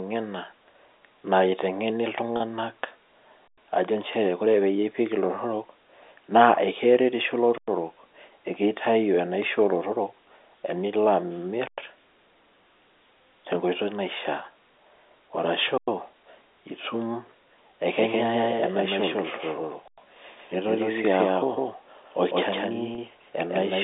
enkitengena naitengeni iltunganak ajo inchere ore piipik ilotorok na keretisho ilotorok, keitayu enisho oolotorok, enilo amir te enkoitoi naishia, arashu kenyai enisho olotorok arashu nitoki sii aaku olchani enaisho